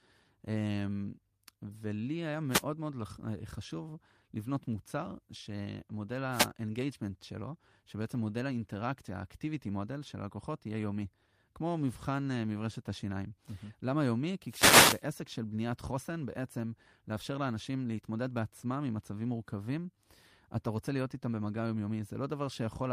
אמ, ולי היה מאוד מאוד אה, חשוב לבנות מוצר שמודל ה-engagement שלו, שבעצם מודל האינטראקציה, ה-activity מודל של הלקוחות, יהיה יומי. כמו מבחן uh, מברשת השיניים. Mm-hmm. למה יומי? כי כשאתה בעסק של בניית חוסן, בעצם לאפשר לאנשים להתמודד בעצמם עם מצבים מורכבים, אתה רוצה להיות איתם במגע יומיומי. זה לא דבר שיכול